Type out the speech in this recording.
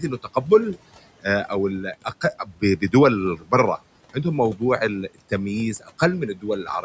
أنه تقبل آه أو بدول برا عندهم موضوع التمييز أقل من الدول